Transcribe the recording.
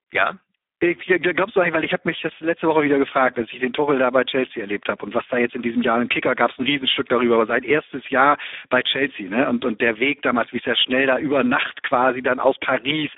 ja? glaubst du eigentlich, weil ich habe mich das letzte Woche wieder gefragt, als ich den Tuchel da bei Chelsea erlebt habe und was da jetzt in diesem Jahr im Kicker gab es ein Riesenstück darüber, aber sein erstes Jahr bei Chelsea, ne? Und, und der Weg damals, wie es ja schnell da über Nacht quasi dann aus Paris